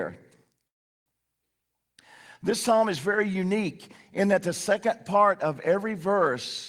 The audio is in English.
This psalm is very unique in that the second part of every verse